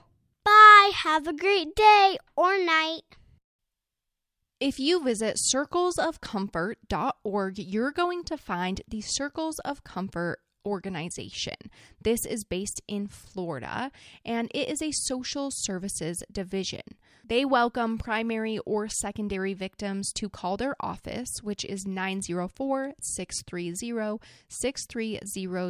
Bye, have a great day or night. If you visit circlesofcomfort.org, you're going to find the Circles of Comfort organization. This is based in Florida and it is a social services division. They welcome primary or secondary victims to call their office, which is 904 630 6300,